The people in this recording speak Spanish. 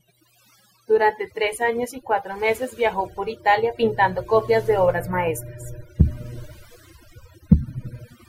Durante tres años y cuatro meses viajó por Italia pintando copias de obras maestras.